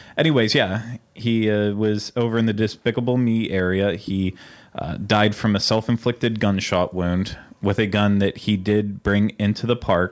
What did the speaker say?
anyways, yeah, he uh, was over in the Despicable Me area. He uh, died from a self-inflicted gunshot wound with a gun that he did bring into the park.